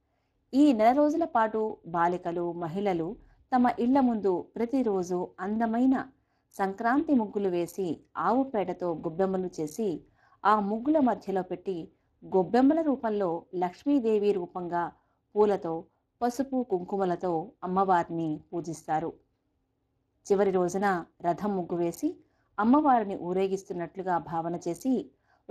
ఈ నెల రోజుల పాటు బాలికలు మహిళలు తమ ఇళ్ల ముందు ప్రతిరోజు అందమైన సంక్రాంతి ముగ్గులు వేసి ఆవు పేడతో గొబ్బెమ్మలు చేసి ఆ ముగ్గుల మధ్యలో పెట్టి గొబ్బెమ్మల రూపంలో లక్ష్మీదేవి రూపంగా పూలతో పసుపు కుంకుమలతో అమ్మవారిని పూజిస్తారు చివరి రోజున రథం ముగ్గు వేసి అమ్మవారిని ఊరేగిస్తున్నట్లుగా భావన చేసి